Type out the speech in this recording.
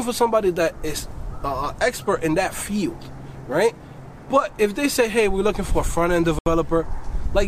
for somebody that is uh, expert in that field, right? But if they say, hey, we're looking for a front end developer, like